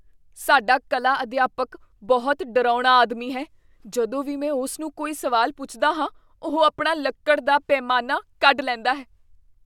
ਸਾਡਾ ਕਲਾ ਅਧਿਆਪਕ ਬਹੁਤ ਡਰਾਉਣਾ ਆਦਮੀ ਹੈ। ਜਦੋਂ ਵੀ ਮੈਂ ਉਸ ਨੂੰ ਕੋਈ ਸਵਾਲ ਪੁੱਛਦਾ ਹਾਂ, ਉਹ ਆਪਣਾ ਲੱਕੜ ਦਾ ਪੈਮਾਨਾ ਕੱਢ ਲੈਂਦਾ ਹੈ।